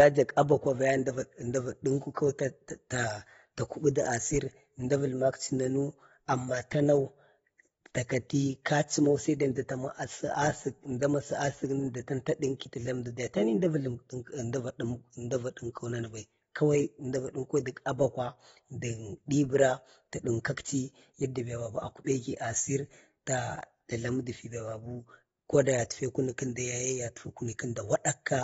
daja abakwa ənda va dunkukwau ta ta kubudu asiru. ʒmda va jəlmək dachi nanu, amma tanau da kati kachimau saidai əmda ta masi asək ʒmda masu asəkni ta dunka amma əmda va dunkau nanu bai. kawai əmda va dənkau dək abakwa dək dibəra ta dənkəkchi yaddabe ba a kubegi asir, ta jlamədi fi babu, koda yatfe kunukənda yaye yatfe kunu kənda